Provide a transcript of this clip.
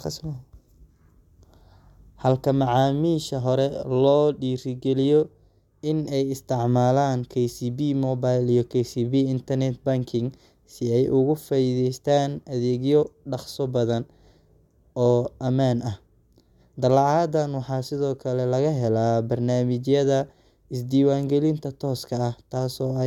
halka macaamiisha hore loo dhiirrigeliyo in ay isticmaalaan KCB Mobile iyo KCB Internet Banking si ay uga faa’iideystaan adeegyo dhakhso badan oo ammaan ah. Dallacaadahan waxaa sidoo kale laga helaa barnaamijyada isdiiwaangelinta tooska ah, taas oo